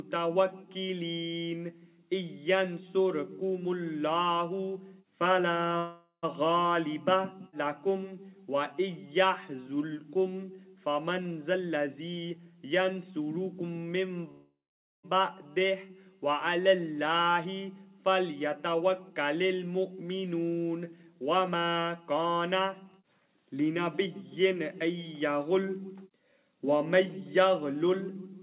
المتوكلين إن ينصركم الله فلا غالب لكم وإن يحزلكم فمن ذا الذي ينصركم من بعده وعلى الله فليتوكل المؤمنون وما كان لنبي أن يغل ومن يغلل